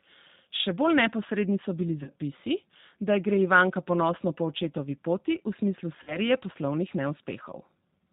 Še bolj neposredni so bili zapisi, da gre Ivanka ponosno po očetovi poti v smislu serije poslovnih neuspehov.